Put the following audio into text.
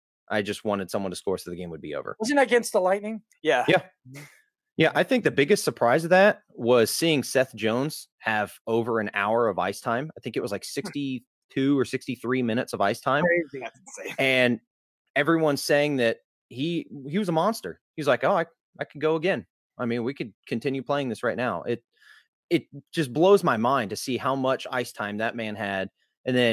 I just wanted someone to score so the game would be over. Wasn't that against the Lightning? Yeah. Yeah. Yeah. I think the biggest surprise of that was seeing Seth Jones have over an hour of ice time. I think it was like hmm. 62 or 63 minutes of ice time. And everyone's saying that he he was a monster. He's like, oh, I, I could go again. I mean, we could continue playing this right now. It it just blows my mind to see how much ice time that man had and